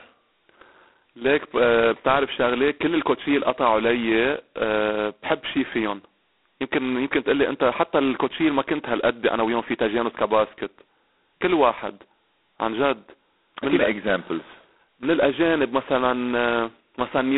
ليك آه، بتعرف شغله كل الكوتشيه اللي قطعوا علي آه، بحب شيء فيهم يمكن يمكن تقول لي انت حتى الكوتشيه ما كنت هالقد انا ويون في تجانس كباسكت كل واحد عن جد اعطينا اكزامبلز من الاجانب مثلا مثلا